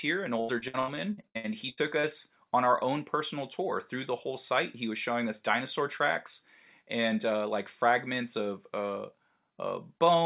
an older gentleman, and he took us on our own personal tour through the whole site. He was showing us dinosaur tracks and uh, like fragments of uh,